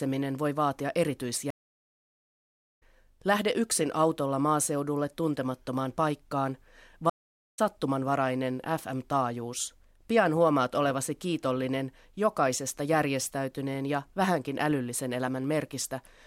havaitseminen voi vaatia erityisjärjestelyjä. Lähde yksin autolla maaseudulle tuntemattomaan paikkaan, sattumanvarainen FM-taajuus. Pian huomaat olevasi kiitollinen jokaisesta järjestäytyneen ja vähänkin älyllisen elämän merkistä,